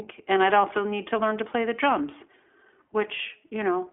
think and i'd also need to learn to play the drums which you know,